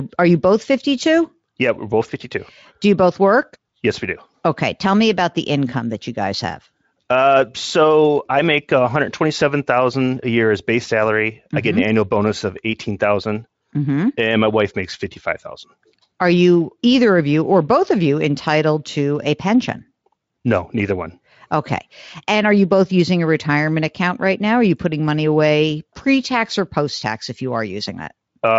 are you both 52? Yeah, we're both 52. Do you both work? Yes, we do. Okay. Tell me about the income that you guys have. Uh, so I make uh, one hundred twenty-seven thousand a year as base salary. Mm-hmm. I get an mm-hmm. annual bonus of eighteen thousand, mm-hmm. and my wife makes fifty-five thousand. Are you either of you or both of you entitled to a pension? No, neither one. Okay. And are you both using a retirement account right now? Are you putting money away pre-tax or post-tax if you are using it? Uh,